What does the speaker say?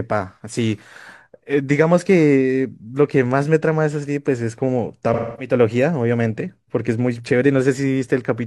Epa, sí. eh, digamos que lo que más me trama de esa serie, pues es como tam- mitología, obviamente, porque es muy chévere. No sé si viste el capítulo